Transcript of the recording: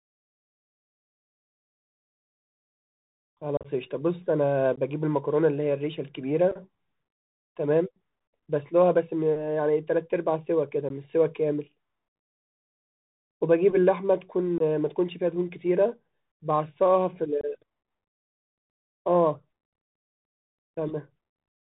خلاص قشطة بص أنا بجيب المكرونة اللي هي الريشة الكبيرة تمام بسلقها بس من يعني تلات أرباع سوا كده مش سوا كامل وبجيب اللحمة تكون ما تكونش فيها دهون كتيرة بعصاها في ال أه تمام